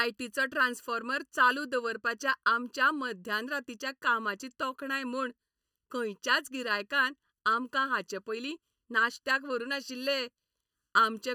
लायटीचो ट्रान्सफॉर्मर चालू दवरपाच्या आमच्या मध्यानरातीच्या कामाची तोखणाय म्हूण खंयच्याच गिरायकान आमकां हाचेपयलीं नाश्त्याक व्हरू नाशिल्ले. आमचे